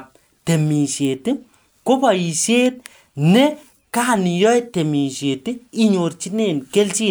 temishet ii ko boishet nekan iyoe temishet ii inyorjinen kelchin